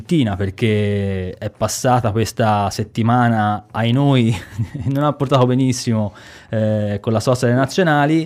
Fiorentina perché è passata questa settimana ai noi, non ha portato benissimo eh, con la sosta delle nazionali